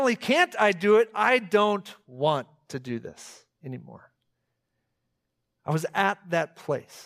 only can't I do it, I don't want to do this anymore. I was at that place.